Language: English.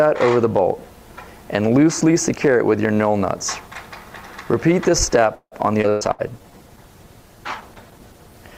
that over the bolt and loosely secure it with your null nuts. Repeat this step on the other side.